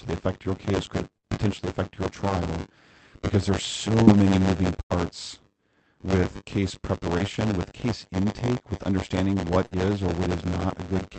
affect your case, could potentially affect your trial, because there's so many moving parts with case preparation, with case intake, with understanding what is or what is not a good